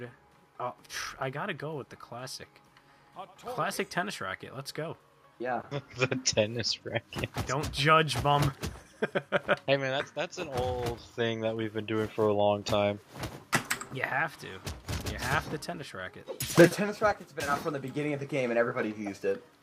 Oh, I gotta go with the classic. Classic tennis racket. Let's go. Yeah. the tennis racket. Don't judge, bum. hey man, that's that's an old thing that we've been doing for a long time. You have to. You have the tennis racket. The tennis racket's been out from the beginning of the game, and everybody's used it.